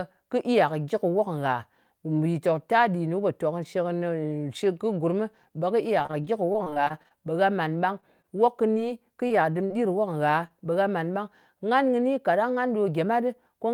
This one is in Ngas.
kɨ iya kɨ gyik kɨ wok ngà? Nɗìn tòng taɗi, ne wu pò tong ni cir kɨ gurmɨ, ɓe kɨ iya gyik kɨ wok ngha, ɓe gha man ɓang. Wok kɨni kɨ iya dɨm ɗir wok ngha ɓe gha man ɓang. Ngan kɨni kaɗang ngan ɗo gyemat ɗɨ, ko